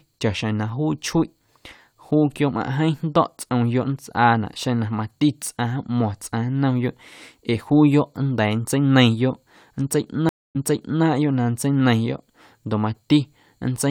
chaꞌ na juu chuiꞌ juu quiooꞌmꞌaⁿꞌ jeeⁿ jndo̱ꞌ tsꞌomyoꞌ nntsꞌanaꞌ xeⁿ na mati tsꞌaⁿ nꞌmo̱ⁿ tsꞌaⁿ nnomyoꞌ ee juuyoꞌ nnda̱a̱ nntseineiⁿyoꞌ, nntseiꞌnaaⁿꞌyoꞌ na nntseineiⁿyoꞌ ndoꞌ mati